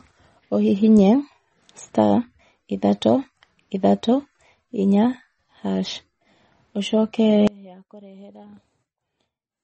ũhihinye star ithatũ ithatũ inya hash ũcoke